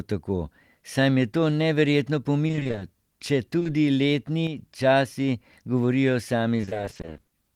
tako, saj me to neverjetno pomirja, če tudi letni časi govorijo sami zase.